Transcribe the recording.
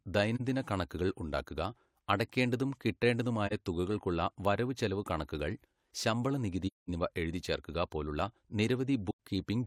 ദൈനംദിന കണക്കുകൾ ഉണ്ടാക്കുക, അടയ്ക്കേണ്ടതും കിട്ടേണ്ടതുമായ തുകകൾക്കുള്ള വരവുചെലവുകണക്കുകൾ , ശമ്പള നികുതി എന്നിവ എഴുതിച്ചേർക്കുക പോലുള്ള നിരവധി ബുക്ക് കീപ്പിംഗ്